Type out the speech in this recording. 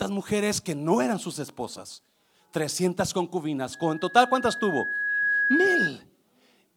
mujeres que no eran sus esposas, 300 concubinas. ¿Con total cuántas tuvo? Mil.